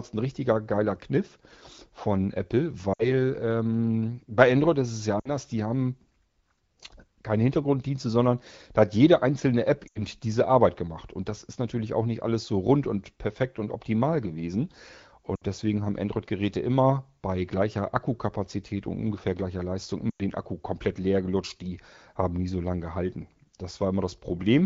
ein richtiger geiler Kniff von Apple, weil ähm, bei Android ist es ja anders. Die haben keine Hintergrunddienste, sondern da hat jede einzelne App eben diese Arbeit gemacht. Und das ist natürlich auch nicht alles so rund und perfekt und optimal gewesen. Und deswegen haben Android-Geräte immer bei gleicher Akkukapazität und ungefähr gleicher Leistung immer den Akku komplett leer gelutscht. Die haben nie so lange gehalten. Das war immer das Problem.